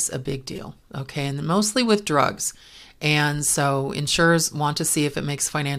a big deal, okay, and mostly with drugs. And so insurers want to see if it makes financial